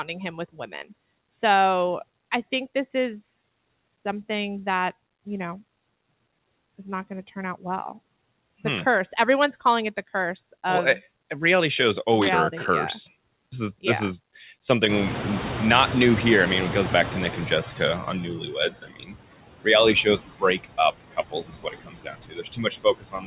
him with women. So I think this is something that you know, is not going to turn out well. The hmm. curse. Everyone's calling it the curse of well, reality shows always reality, are a curse. Yeah. This is yeah. this is something not new here. I mean, it goes back to Nick and Jessica on Newlyweds. I mean, reality shows break up couples is what it comes down to there's too much focus on their